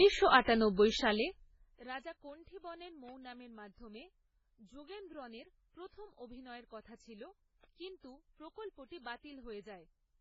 উনিশশো আটানব্বই সালে রাজা কণ্ঠীবনের মৌনামের মাধ্যমে যুগেন্দ্রনের প্রথম অভিনয়ের কথা ছিল, কিন্তু প্রকল্পটি বাতিল হয়ে যায়।